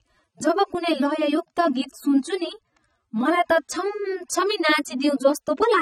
जब कुनै लययुक्त गीत सुन्छु नि, मलाई त छमछमी नाँचिदिऊँ जस्तो पो